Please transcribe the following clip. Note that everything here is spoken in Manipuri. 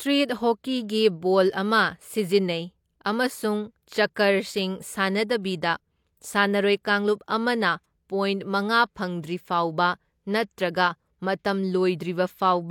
ꯁꯇ꯭ꯔꯤꯠ ꯍꯣꯀꯤꯒꯤ ꯕꯣꯜ ꯑꯃ ꯁꯤꯖꯤꯟꯅꯩ ꯑꯃꯁꯨꯡ ꯆꯛꯀꯔꯁꯤꯡ ꯁꯥꯟꯅꯗꯕꯤꯗ ꯁꯥꯟꯅꯔꯣꯏ ꯀꯥꯡꯂꯨꯞ ꯑꯃꯅ ꯄꯣꯏꯟꯠ ꯃꯉꯥ ꯐꯪꯗ꯭ꯔꯤꯐꯥꯎꯕ ꯅꯠꯇ꯭ꯔꯒ ꯃꯇꯝ ꯂꯣꯏꯗ꯭ꯔꯤꯕ ꯐꯥꯎꯕ